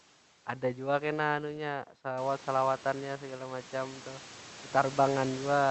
Ada jua kena shalawat- shalawatannya segala macam tuh. Betarbangan jua.